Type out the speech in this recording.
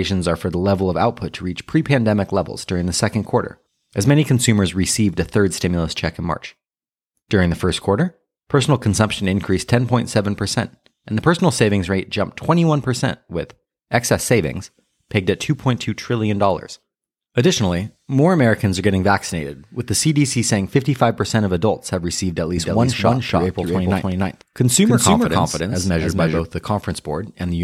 are for the level of output to reach pre pandemic levels during the second quarter, as many consumers received a third stimulus check in March. During the first quarter, personal consumption increased 10.7%, and the personal savings rate jumped 21%, with excess savings pegged at $2.2 trillion. Additionally, more Americans are getting vaccinated, with the CDC saying 55% of adults have received at least one shot through April 29th. Consumer confidence, as measured by both the Conference Board and the